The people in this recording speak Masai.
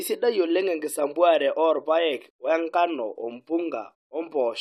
Eisidai oleng enkisampuare oo irpayek, o nkano, ompunga o mpoosho,